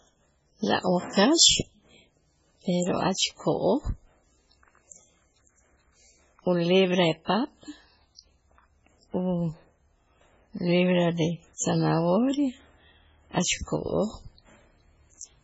La wakax pero jach ko'oj ulibra de papa ulibra de zanahoria jach ko'oj,